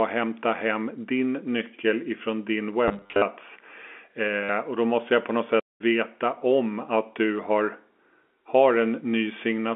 hämta hem din nyckel ifrån din webbplats. Eh, och då måste jag på något sätt veta om att du har, har en ny